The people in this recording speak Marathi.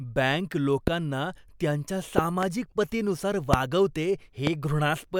बँक लोकांना त्यांच्या सामाजिक पतीनुसार वागवते हे घृणास्पद